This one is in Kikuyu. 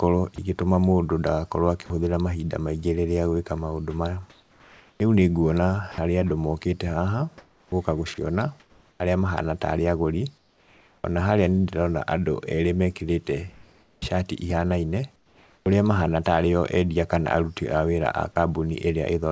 igĩtũma mũndũ ndagakorwo akĩhũthĩra mahinda maingĩ rĩrĩa agwĩka maũndũ maya. Rĩu nĩ nguona harĩ andũ mokĩte haha, gũka gũciona, arĩa mahana tarĩ agũri, ona harĩa nĩ ndĩrona andũ erĩ mekĩrĩte cati ihanaine, kũrĩa mahana tarĩ o endia kana aruti a wĩra a kambuni ĩrĩa